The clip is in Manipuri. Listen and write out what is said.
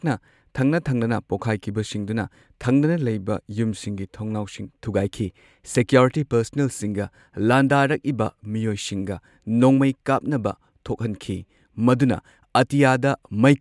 ꯊꯪꯅꯊꯪꯅꯅ ꯄꯣꯛꯈꯥꯢꯈꯤꯕꯁꯤꯡꯗꯨꯅ ꯊꯪꯅꯅ ꯂꯩꯕ ꯌꯨꯝꯁꯤꯡꯒꯤ ꯊꯣꯡꯅꯥꯎꯁꯤꯡ ꯊꯨꯒꯥꯢꯈꯤ꯫ ꯁꯦꯀ꯭ꯌꯨꯔꯤꯇꯤ ꯄꯥꯔꯁꯅꯦꯜꯁꯤꯡꯒ ꯂꯥꯟꯗꯥꯔꯛꯏꯕ ꯃꯤꯑꯣꯢꯁꯤꯡꯒ ꯅꯣꯡꯃꯩ ꯀꯥꯞꯅꯕ ꯊꯣꯛꯍꯟꯈꯤ꯫ ꯃꯗꯨꯅ ꯑꯇꯤꯌꯥꯗ